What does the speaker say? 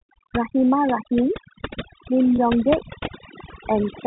Rahimah Rahim Lim Leong Geok and